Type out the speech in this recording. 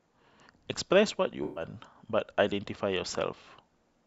express what you want but identify yourself